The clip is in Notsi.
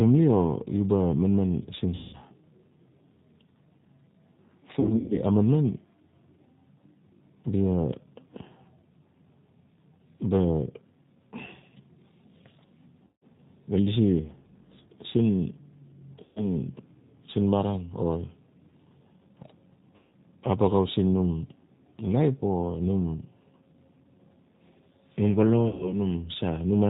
famili o u ba maman suun famili a manman bia ba lasi siin sa marang ap axau siin num life o num xolot u sa o num